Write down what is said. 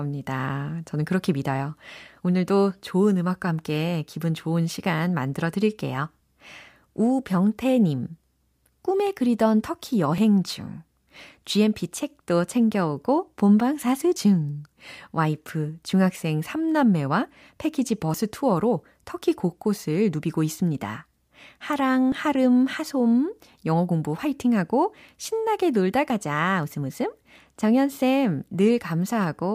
겁니다. 저는 그렇게 믿어요. 오늘도 좋은 음악과 함께 기분 좋은 시간 만들어 드릴게요. 우병태님, 꿈에 그리던 터키 여행 중. GMP 책도 챙겨오고 본방 사수 중. 와이프, 중학생 3남매와 패키지 버스 투어로 터키 곳곳을 누비고 있습니다. 하랑, 하름, 하솜, 영어 공부 화이팅하고 신나게 놀다 가자. 웃음 웃음. 정연쌤, 늘 감사하고